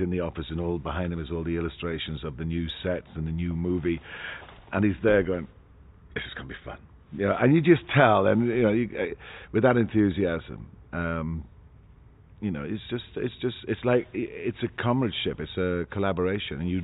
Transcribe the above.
in the office, and all behind him is all the illustrations of the new sets and the new movie, and he's there going, "This is gonna be fun," you know. And you just tell, and you know, you, uh, with that enthusiasm, um, you know, it's just it's just it's like it's a comradeship, it's a collaboration, and you